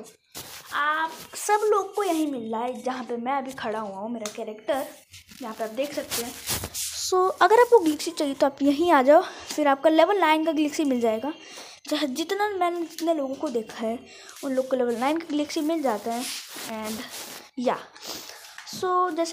आप सब लोग को यहीं मिल रहा है जहाँ पे मैं अभी खड़ा हुआ हूँ मेरा कैरेक्टर यहाँ पे आप देख सकते हैं सो so, अगर आपको ग्लिक्सी चाहिए तो आप यहीं आ जाओ फिर आपका लेवल नाइन का ग्लिक्सी मिल जाएगा जहाँ जितना मैंने जितने लोगों को देखा है उन लोग को लेवल नाइन का ग्लिक्सी मिल जाता है एंड या सो जैसे